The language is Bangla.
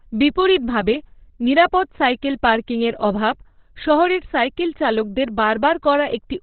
বিপরীতভাবে, নিরাপদ সাইকেল পার্কিংয়ের অভাব শহরের সাইকেল চালকদের বারবার করা একটি